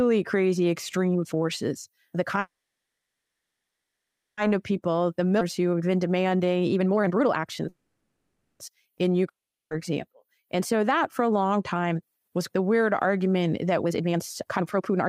crazy extreme forces, the kind of people, the military who have been demanding even more and brutal actions in Ukraine, example. And so that for a long time was the weird argument that was advanced, kind of pro Putin